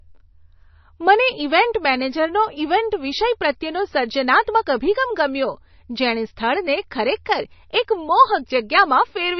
મને ઈવેન્ટ મેનેજરનો ઈવેન્ટ વિષય પ્રત્યેનો સર્જનાત્મક અભિગમ ગમ્યો, જેણે સ્થળને ખરેખર એક મોહક જગ્યામાં ફેરવી